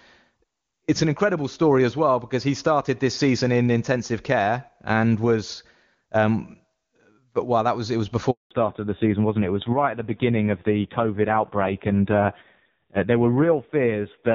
it's an incredible story as well because he started this season in intensive care and was, um, but well, that was it was before start of the season, wasn't it? It was right at the beginning of the COVID outbreak, and uh, uh there were real fears